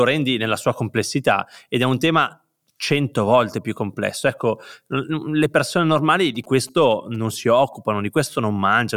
rendi nella sua complessità ed è un tema cento volte più complesso. Ecco, le persone normali di questo non si occupano, di questo non mangiano,